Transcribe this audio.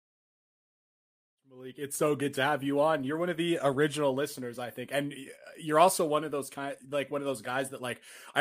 Thank you so much, Malik. It's so good to have you on. You're one of the original listeners, I think, and you're also one of those kind, like one of those guys that, like, I